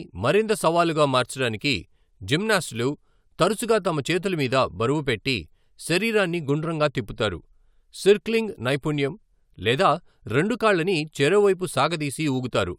మరింత సవాలుగా మార్చడానికి, జిమ్నాస్టులు తరచుగా తమ చేతుల మీద బరువు పెట్టి, శరీరాన్ని గుండ్రంగా తిప్పుతారు, సిర్క్లింగ్ నైపుణ్యం, లేదా రెండు కాళ్ళని చెరోవైపు సాగదీసి ఊగుతారు,